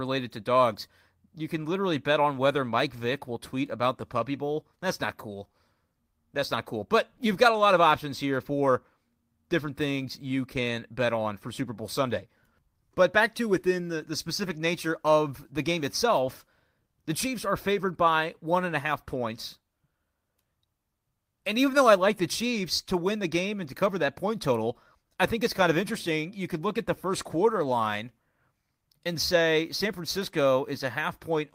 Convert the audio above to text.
related to dogs. You can literally bet on whether Mike Vick will tweet about the Puppy Bowl. That's not cool. That's not cool. But you've got a lot of options here for different things you can bet on for Super Bowl Sunday. But back to within the, the specific nature of the game itself, the Chiefs are favored by one and a half points. And even though I like the Chiefs to win the game and to cover that point total, I think it's kind of interesting. You could look at the first quarter line and say San Francisco is a half point